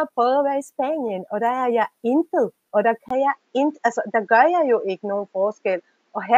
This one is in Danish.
prøvet at være i Spanien, og der er jeg intet, og der kan jeg int, altså, der gør jeg jo ikke nogen forskel. Og her